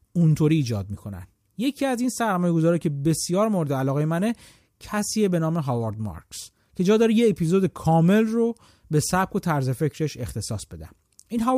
اونطوری ایجاد میکنن یکی از این سرمایه گذاره که بسیار مورد علاقه منه کسیه به نام هاوارد مارکس که جا داره یه اپیزود کامل رو به سبک و طرز فکرش اختصاص بدم این هاوارد